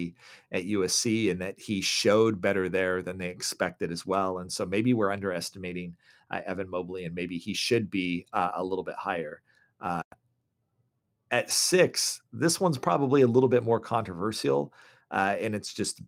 at USC and that he showed better there than they expected as well. And so maybe we're underestimating uh, Evan Mobley and maybe he should be uh, a little bit higher. Uh, at six, this one's probably a little bit more controversial. Uh, and it's just